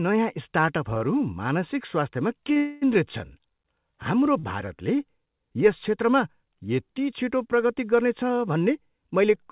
नयाँ स्टार्टअपहरू मानसिक स्वास्थ्यमा केन्द्रित छन्! हाम्रो भारतले यस क्षेत्रमा यति छिटो प्रगति गर्नेछ भन्ने मैले